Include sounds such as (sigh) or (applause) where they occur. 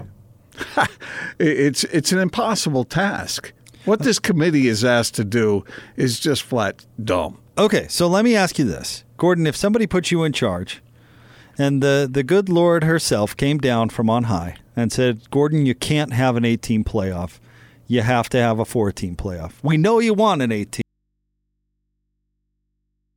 (laughs) it's it's an impossible task. What this committee is asked to do is just flat dumb. Okay, so let me ask you this, Gordon. If somebody put you in charge, and the the good Lord herself came down from on high and said, "Gordon, you can't have an eight team playoff. You have to have a four team playoff. We know you want an eight team,